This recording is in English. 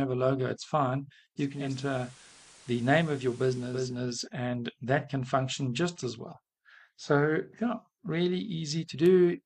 have a logo it's fine you can just enter the name of your business and that can function just as well so yeah really easy to do